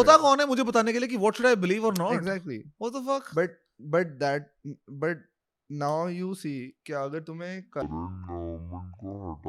होता कौन है मुझे बताने के लिए कि व्हाट शुड आई बिलीव और not exactly what the fuck but but that but now you see कि अगर तुम्हें करंट गवर्नमेंट को